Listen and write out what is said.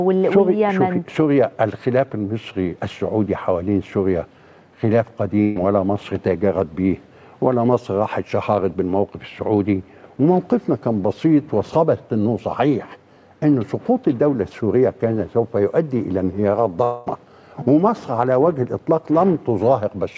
وال... واليمن سوريا الخلاف المصري السعودي حوالين سوريا خلاف قديم ولا مصر تاجرت به ولا مصر راحت شهرت بالموقف السعودي وموقفنا كان بسيط وثبت انه صحيح ان سقوط الدوله السوريه كان سوف يؤدي الى انهيارات ضخمه ومصر على وجه الاطلاق لم تظاهر بشار